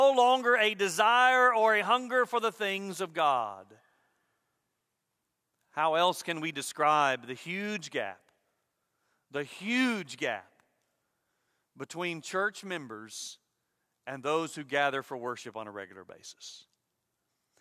longer a desire or a hunger for the things of God. How else can we describe the huge gap, the huge gap between church members? and those who gather for worship on a regular basis.